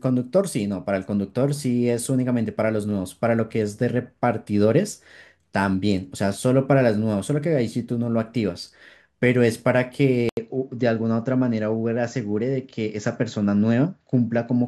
conductor, sí, no, para el conductor sí es únicamente para los nuevos, para lo que es de repartidores también, o sea, solo para las nuevas, solo que ahí sí tú no lo activas, pero es para que u- de alguna otra manera Uber asegure de que esa persona nueva cumpla como